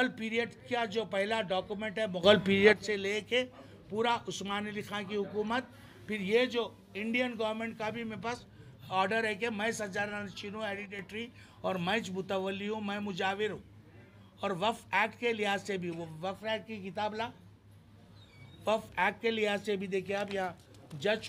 period का जो पहला डॉक्यूमेंट है मुग़ल पीरियड से ले कर पूरा उस्मान अली खां की हुकूमत फिर ये जो इंडियन गवर्नमेंट का भी मेरे पास ऑर्डर है कि मैं सज्जारान हूँ एडिडेटरी और मैं मुतवली हूँ मैं मुजाविर हूँ और वफ़ एक्ट के लिहाज से भी वो वफ़ एक्ट की किताब ला पफ एक्ट के लिहाज से भी देखिए आप यहाँ जज